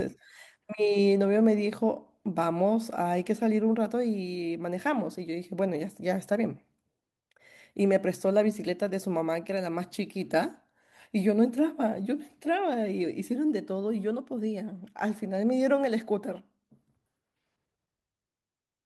mi novio me dijo, vamos, hay que salir un rato y manejamos. Y yo dije, bueno, ya, ya está bien. y me prestó la bicicleta de su mamá, que era la más chiquita, y yo no entraba, yo no entraba, y hicieron de todo y yo no podía. Al final me dieron el scooter.